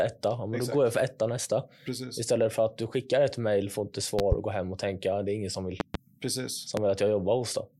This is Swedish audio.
etta. Ja, men Då går jag för etta nästa. Precis. Istället för att du skickar ett mejl, får inte svar och går hem och tänker det är ingen som vill, Precis. som vill att jag jobbar hos dem.